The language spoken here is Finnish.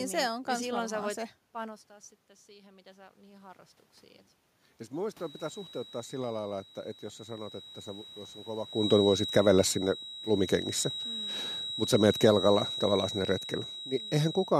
se on niin kans Silloin sä voit se. panostaa sitten siihen, mitä sä niihin harrastuksiin. Et. Ja sitten muistaa pitää suhteuttaa sillä lailla, että, että jos sä sanot, että sä, jos on kova kunto, niin voisit kävellä sinne lumikengissä. Mm mutta sä meet kelkalla tavallaan sinne retkelle. Niin eihän kukaan